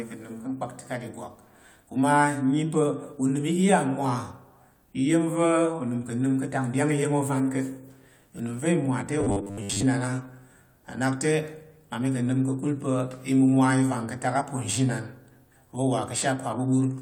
ka̱ nəm ka̱ nkpaktakat igwak. Kuman nyi pa̱ unəm i iya mmuwa iya̱n va̱ unəm ka̱ nəm ka̱tak nɗy’ang iya̱n ovan ka̱t. Unəm va̱ i mwa te uwa uponzhi nan a. Nna’ nakte mmami ka̱ nənəm ka̱kul pa̱ imumwa i vang ka̱tak a’ponzhi nan, va̱ uwa kashe paɓuɓur.